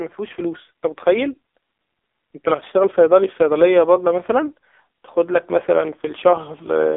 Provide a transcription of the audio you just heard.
ما فيهوش فلوس انت متخيل انت لو هتشتغل صيدلي في صيدلية بادلة مثلا تاخد لك مثلا في الشهر آه،